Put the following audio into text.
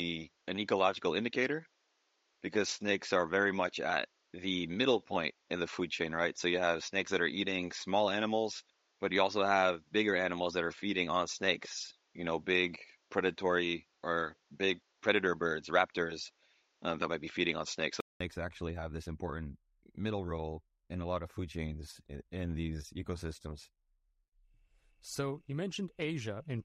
be an ecological indicator because snakes are very much at the middle point in the food chain, right? So you have snakes that are eating small animals, but you also have bigger animals that are feeding on snakes, you know, big predatory or big predator birds, raptors uh, that might be feeding on snakes. So snakes actually have this important middle role in a lot of food chains in, in these ecosystems. So you mentioned Asia in